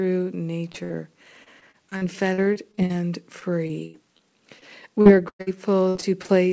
true nature, unfettered and free. We are grateful to place